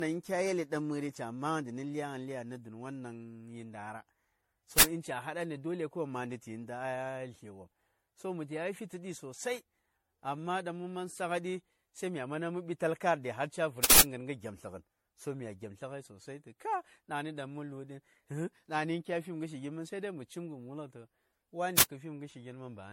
ɗan kya yeli dan mə:ri ca ma:ngəndi nə lya-gən lya, nə dən won ɗan yi nda:ra: so in kya hada ni dole ma:nɗi tə yi nda a zle wopm.so mə ta ya: fi ci:yi sosai. Amma daŋ mə ma:n saghatɗi, sai mya manda mə ɓital ka:r ɗi har ca: vər mi gəngh gyomdləgən, so mya gyomslə ghai sosai tu ka, ɗangni ɗaŋ mə lu:ɗi dangi kya fim ngərshi gin mən, sai dai mə wulgh tu, wa:ni kə fim ngərshi gin mən, ba a